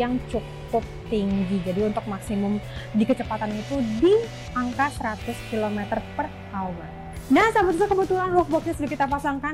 yang cukup tinggi jadi untuk maksimum di kecepatan itu di angka 100 km per hour Nah, sahabat susah kebetulan roofboxnya sudah kita pasangkan